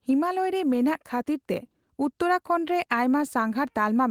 ᱦᱤᱢᱟᱞᱚᱭᱨᱮ ᱢᱮᱱᱟᱜ ᱠᱷᱟᱹᱛᱤᱨᱛᱮ ᱩᱛᱛᱚᱨᱟᱠᱷᱚᱱᱰ ᱨᱮ ᱟᱭᱢᱟ ᱥᱟᱸᱜᱷᱟᱨ ᱛᱟᱞᱢᱟ